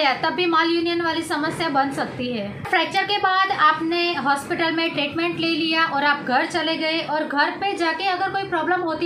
तब भी माल यूनियन वाली समस्या बन सकती है फ्रैक्चर के बाद आपने हॉस्पिटल में ट्रीटमेंट ले लिया और आप घर चले गए और घर पे जाके अगर कोई प्रॉब्लम होती